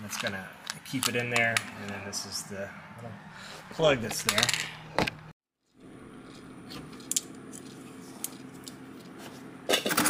that's going to keep it in there. And then this is the plug that's there.